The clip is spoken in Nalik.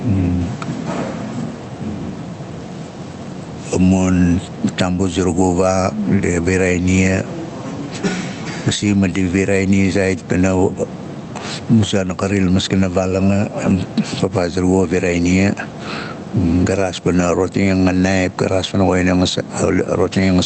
a mun taambu zarugu vaa di viraai nia masing ma di viraai nia zaait pana u- mu saan a kari la maskana vaal anga papaa zurugu xa viraai ma pana woxin a sa- a rotang ang a